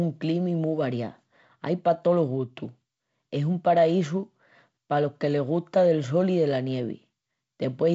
una climi mu variá, ai pa tolos gustus. Es un paraísu palos que les gusta del sol i dela nievi. Te pueis